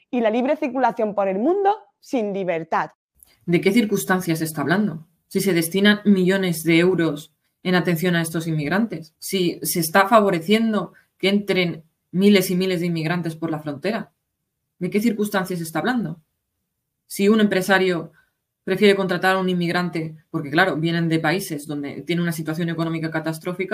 y la libre circulación por el mundo sin libertad. ¿De qué circunstancias está hablando? Si se destinan millones de euros en atención a estos inmigrantes? Si se está favoreciendo que entren miles y miles de inmigrantes por la frontera, ¿de qué circunstancias está hablando? Si un empresario prefiere contratar a un inmigrante, porque claro, vienen de países donde tiene una situación económica catastrófica